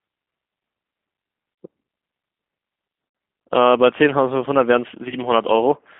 äh, bei 10.500 wären es 700 Euro.